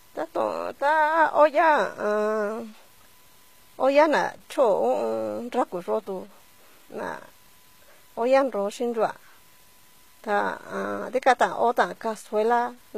taton ta olla ha a an. olla na cho ho o on. nraku yó tu na olla nro xhinrua, ta ha a an dikan tan hotan casuela na